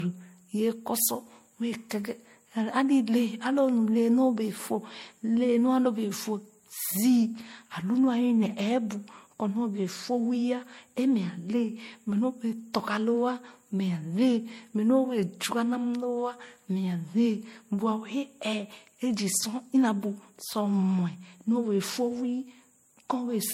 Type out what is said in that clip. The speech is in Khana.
dɔ bana kɛp akpakpuru